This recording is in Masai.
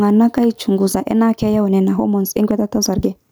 iltung'anak aaichungusa enaa keyau nena hormones enkwetata osarge